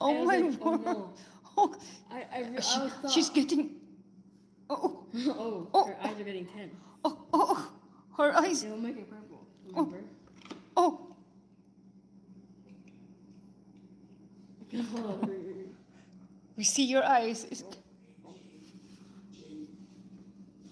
oh my like, word. Oh, no. Oh. I, I, I she, She's getting... Oh. Oh. oh, oh, her eyes are getting tense. Oh, oh, oh. her eyes... It'll make it purple, remember? Oh. oh. we see your eyes.